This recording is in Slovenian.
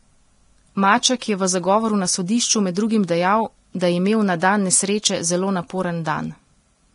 Maček je v zagovoru na sodišču med drugim dejal, da je imel na dan nesreče zelo naporen dan.